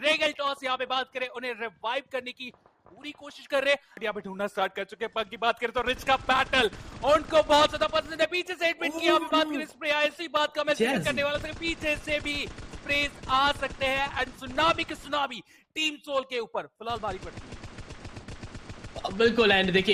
Regal toss यहाँ पे बात करें उन्हें रिवाइव करने की पूरी कोशिश कर रहे हैं यहाँ पे ढूंढना स्टार्ट कर चुके पग की बात करें तो रिच का बैटल उनको बहुत ज्यादा पसंद है पीछे से एडमिट किया बात करें स्प्रे ऐसी बात का मैं yes. करने वाला था पीछे से भी स्प्रेज आ सकते हैं एंड सुनामी की सुनामी टीम सोल के ऊपर फिलहाल भारी पड़ती है बिल्कुल एंड देखिए